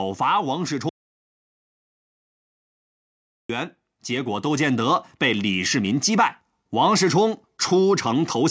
伐王世充。援，结果窦建德被李世民击败，王世充出城投